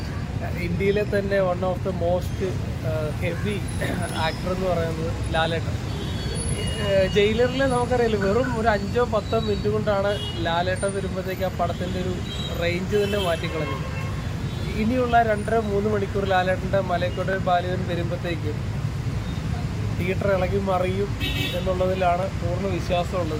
ഇന്ത്യയിലെ തന്നെ one of the most heavy actor എന്ന് പറയുന്നത് ലാലേട്ടൻ ജയിലറിൽ നമുക്കറിയില്ല വെറും ഒരു അഞ്ചോ പത്തോ മിനിറ്റ് കൊണ്ടാണ് ലാലേട്ടൻ വരുമ്പോഴത്തേക്ക് ആ പടത്തിൻ്റെ ഒരു റേഞ്ച് തന്നെ മാറ്റിക്കളഞ്ഞത് ഇനിയുള്ള രണ്ടര മൂന്ന് മണിക്കൂർ ലാലേട്ടൻ്റെ മലയക്കോട്ടെ ബാലുവൻ വരുമ്പോഴത്തേക്ക് തിയേറ്റർ ഇളകി മറിയും എന്നുള്ളതിലാണ് പൂർണ്ണ വിശ്വാസമുള്ളത്